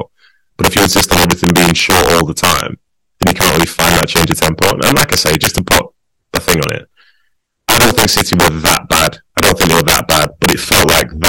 But if you insist on everything being short all the time, then you can't really find that change of tempo. And, and like I say, just to put the thing on it, I don't think City were that bad. I don't think they were that bad, but it felt like